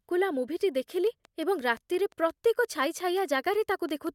Dracula ମୁଭିଟି ଦେଖିଲି ଏବଂ ରାତିରେ ପ୍ରତ୍ୟେକ ଛାଇଛାଇଆ ଜାଗାରେ ତାକୁ ଦେଖୁଥିଲି।